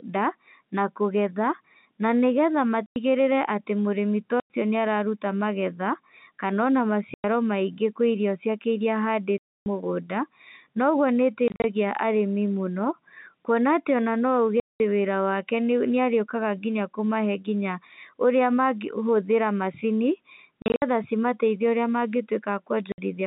na kũgetha na nĩ getha matigĩrĩre atĩ mũrĩmi ta ũcio nĩararuta magetha kana ona maciaro maingĩ kwĩ irio ciake iria ahandĩte mũgũnda na ũgũo nĩ ĩteithagia arĩmi mũno kũona atĩ no ũgĩe atĩ wĩra wake nĩarĩũkaga nginya kũmahe nginya ũrĩa mangĩhũthira macini nĩ getha cimateithie ũrĩa mangĩtwĩka akũonjorithia